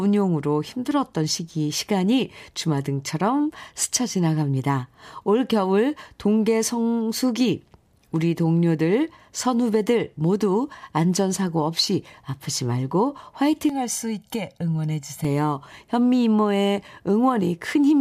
운용으로 힘들었던 시기 시간이 주마등처럼 스쳐 지나갑니다. 올 겨울 동계 성수기 우리 동료들, 선후배들 모두 안전사고 없이 아프지 말고 화이팅 할 수 있게 응원해주세요. 현미 이모의 응원이 큰 힘이